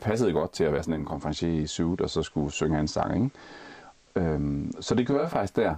passede godt til at være sådan en konferencier i suit, og så skulle synge hans sang, ikke? Øhm, så det gjorde jeg faktisk der.